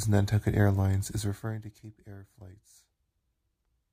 Nantucket Airlines is referring to Cape Air flights.